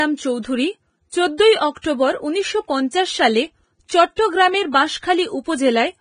চৌধুরী চোদ্দোই অক্টোবর ঊনিশশো পঞ্চাশ সালে চট্টগ্রামের বাশঁখালী উপজেলায়